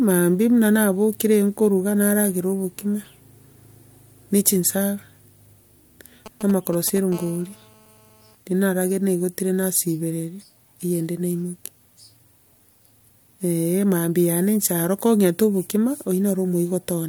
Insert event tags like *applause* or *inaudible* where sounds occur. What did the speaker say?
maambia buna nabokeri, nkoruga naragera obokima, na chinsaga, namanya korosia erongori, riria narageire naigoteri, nasibereria, eyende naimokia, *hesitation* mambia yane inche aro kong'enta obokima, oiyo noro omoigoto one,